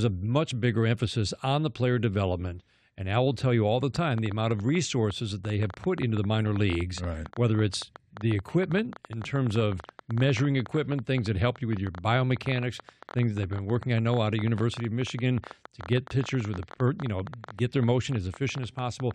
a much bigger emphasis on the player development. And I will tell you all the time the amount of resources that they have put into the minor leagues, right. whether it's the equipment in terms of measuring equipment, things that help you with your biomechanics, things they've been working. I know out of University of Michigan to get pitchers with the you know get their motion as efficient as possible.